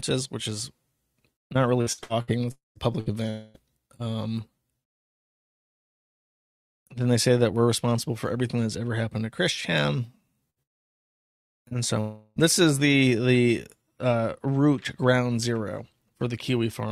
appearances, which is not really stalking. It's public event. Um, then they say that we're responsible for everything that's ever happened to Christian, and so This is the the uh, root ground zero for the kiwi farms.